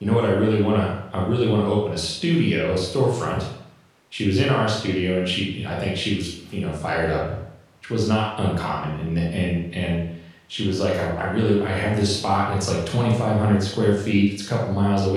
you know what? I really want to, I really want to open a studio, a storefront. She was in our studio and she, I think she was, you know, fired up, which was not uncommon. And, and, and she was like, I, I really, I have this spot and it's like 2,500 square feet. It's a couple miles away